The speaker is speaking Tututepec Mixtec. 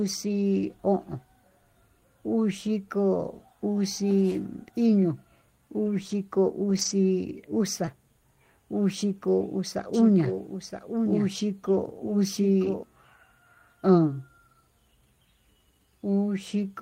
uxi o'on, uyiko uxi iño, uyiko uxi uxa, uyiko uxi uña'a, uxiko uxi óón, uyiko,